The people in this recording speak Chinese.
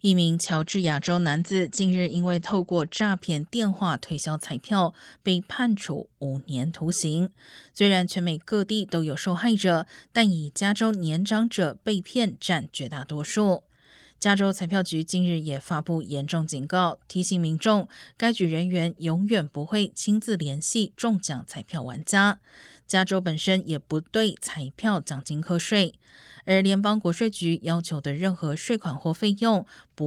一名乔治亚州男子近日因为透过诈骗电话推销彩票，被判处五年徒刑。虽然全美各地都有受害者，但以加州年长者被骗占绝大多数。加州彩票局近日也发布严重警告，提醒民众，该局人员永远不会亲自联系中奖彩票玩家。加州本身也不对彩票奖金课税，而联邦国税局要求的任何税款或费用不